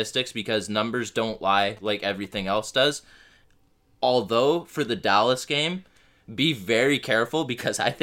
statistics because numbers don't lie like everything else does. Although, for the Dallas game, be very careful because I